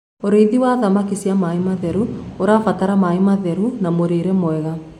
ũrĩithi wa thamakĩ cia maĩ matheru ũrabatara maĩ matheru na mũrĩre mwega